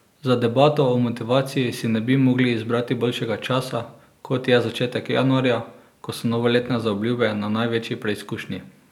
Za debato o motivaciji si ne bi mogli izbrati boljšega časa, kot je začetek januarja, ko so novoletne zaobljube na največji preizkušnji.